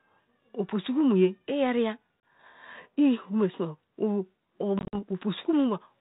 oposuku muye i eriya